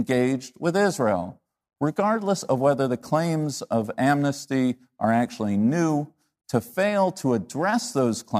engaged with Israel, regardless of whether the claims of amnesty are actually new to fail to address those